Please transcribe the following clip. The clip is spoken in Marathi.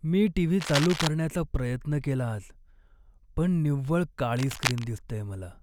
मी टीव्ही चालू करण्याचा प्रयत्न केला आज, पण निव्वळ काळी स्क्रीन दिसतेय मला.